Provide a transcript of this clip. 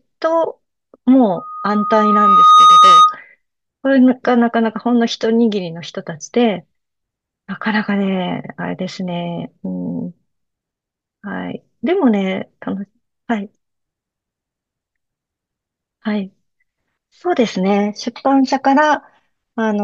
と、もう安泰なんですけれど、これがなかなかほんの一握りの人たちで、なかなかね、あれですね。うん、はい。でもね、楽し、はい、はい。そうですね。出版社から、あ